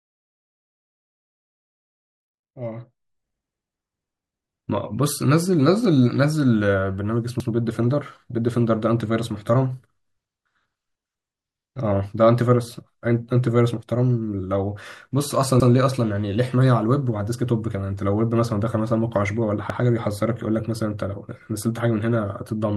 آه. ما بص نزل نزل نزل آه، برنامج اسمه بيت ديفندر بيت ديفندر ده انتي فيروس محترم اه ده انتي فيروس أنت- انتي فيروس محترم لو بص اصلا ليه اصلا يعني ليه حمايه على الويب وعلى الديسك توب كمان انت لو ويب مثلا دخل مثلا موقع اسبوع ولا حاجه بيحذرك يقول لك مثلا انت لو نزلت حاجه من هنا هتتدمر